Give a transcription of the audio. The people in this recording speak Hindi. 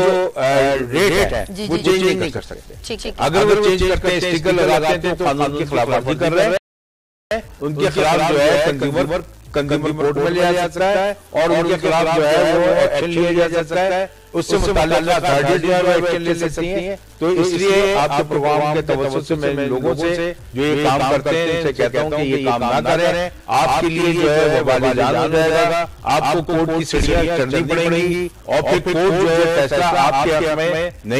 जो रेट है जी, वो जी, चेंज नहीं कर सकते ठीक है अगर वो चेंज करते हैं स्टिकर लगाते हैं तो कानून की खिलाफ वर्जी कर रहे हैं उनके खिलाफ जो है कंज्यूमर कंज्यूमर कोर्ट में ले जा सकता है और उनके खिलाफ जो है वो एक्शन लिया जा सकता है उससे मुतल अथॉरिटीज जो है वो एक्शन ले सकती हैं तो इसलिए आपके प्रोग्राम के तवसत से मैं इन लोगों से जो ये काम करते हैं उनसे कहता हूँ कि ये काम ना करें आपके लिए जो है वबाल जान हो जाएगा आपको कोर्ट की सड़ियाँ चढ़नी पड़ेंगी और फिर कोर्ट जो है फैसला आपके हक में